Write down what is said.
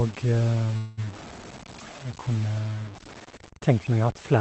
jeg kunne tenkt meg å hatt flere